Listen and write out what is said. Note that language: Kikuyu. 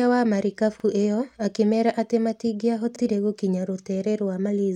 wa marikabu ĩyo akĩmeera atĩ matingĩahotire gũkinya rũteere rwa Malaysia.